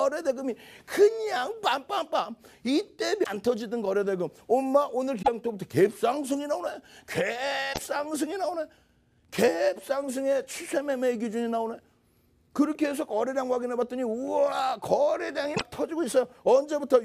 거래대금이 그냥 빰빰빰 이때 안 터지던 거래대금 엄마 오늘 계장터부터 갭상승이 나오네 갭상승이 나오네 갭상승의추세매매 기준이 나오네 그렇게 해서 거래량 확인해 봤더니 우와 거래량이 막 터지고 있어요 언제부터